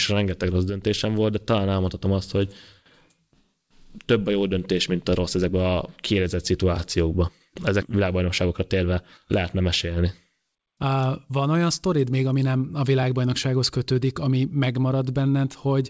is rengeteg rossz döntésem volt, de talán elmondhatom azt, hogy több a jó döntés, mint a rossz ezekben a kérdezett szituációkban. Ezekről világbajnokságokra térve lehetne mesélni. Uh, van olyan sztorid még, ami nem a világbajnoksághoz kötődik, ami megmarad benned, hogy